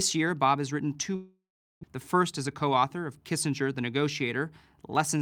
This year, Bob has written two The first is a co author of Kissinger, the Negotiator Lessons